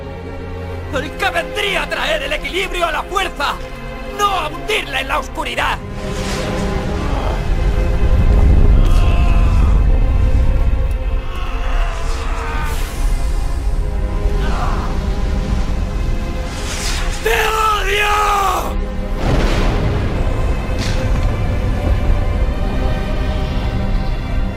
El que vendría a traer el equilibrio a la fuerza, no a hundirla en la oscuridad.